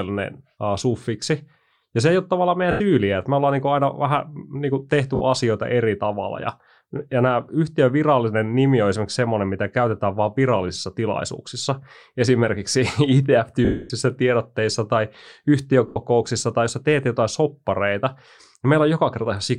uh, suffiksi. Ja se ei ole tavallaan meidän tyyliä, että me ollaan niin kuin aina vähän niin kuin tehty asioita eri tavalla. Ja ja nämä yhtiön virallinen nimi on esimerkiksi semmoinen, mitä käytetään vain virallisissa tilaisuuksissa. Esimerkiksi ITF-tyyppisissä tiedotteissa tai yhtiökokouksissa tai jos teet jotain soppareita, ja meillä on joka kerta ihan sika